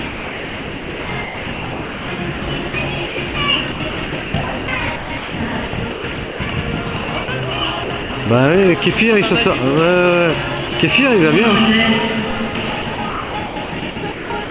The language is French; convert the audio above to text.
Bah oui, Kéfir il se sort. Euh, Kéfir il va bien.